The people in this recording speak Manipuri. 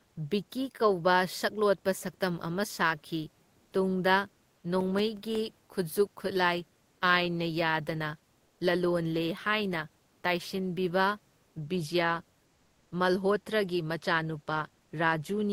ꯚꯤꯛꯀꯤ ꯀꯧꯕ ꯁꯛꯂꯣꯠꯄ ꯁꯛꯇꯝ ꯑꯃ ꯁꯥꯈꯤ, ꯇꯨꯡꯗ ꯅꯣꯡꯃꯩꯒꯤ ꯈꯨꯠꯖꯨꯛ ꯈꯨꯠꯂꯥꯢ ꯑꯥꯢꯟꯅ ꯌꯥꯗꯅ ꯂꯂꯣꯟꯂꯦ ꯍꯥꯢꯅ ꯇꯥꯢꯁꯤꯟꯕꯤꯕ ꯕꯤꯖꯌ ꯃꯜꯍꯣꯇ꯭ꯔꯥꯒꯤ ꯃꯆꯥꯅꯨꯄꯥ ꯔꯥꯖꯨꯅꯤ